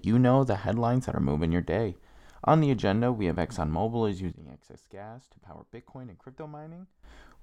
you know the headlines that are moving your day. On the agenda, we have ExxonMobil is using excess gas to power Bitcoin and crypto mining.